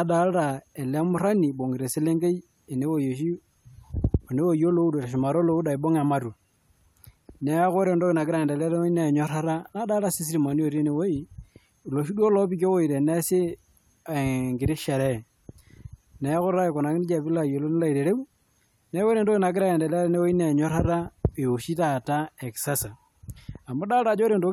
nadolita a ale murani eibung'ita oselenkei enewueji oshi, ene wueji te shumata eleudo. Neeku ore entoki nagira aentelea adolita enyorata nadolita sii sipika oopiki eweji teneesi enkiti isheree, neaku ilo aiko neja piilo aitereu. Neaku ore entoki nagira endelea teneweji naa enyorata eoshi taata ekisasa. Amu idolita ajo ore intokitin